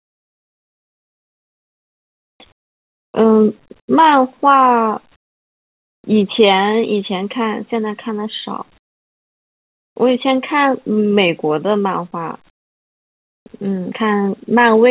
嗯，漫画以前以前看，现在看的少。我以前看嗯美国的漫画，嗯，看漫威